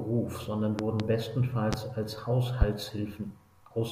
Beruf, sondern wurden bestenfalls als Haushaltshilfen